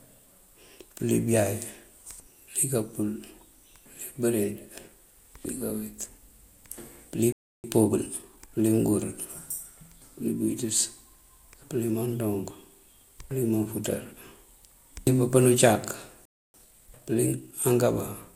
Pёlí biyáay, pёlí kapύul, pёlí pibёrid, pёlí kaweet, pёlí pёwёbёl, pёlí mёngur, pёlí bёwiţёs, pёlí mandúunk, pёlí manfuţar, pёlí pёpёn ucáak, pёlí mangámbar,